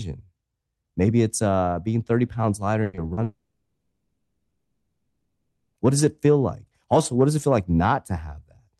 vision, Maybe it's uh, being 30 pounds lighter and you're running What does it feel like? Also, what does it feel like not to have that?